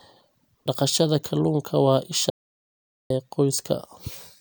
Dhaqashada kalluunka waa isha ee qoyska.